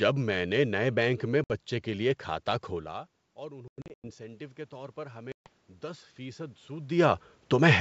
میں نے نئے بینک میں بچے کے لیے کھاتہ کھولا اور انہوں نے انسینٹو کے طور پر ہمیں دس فیصد سود دیا تو میں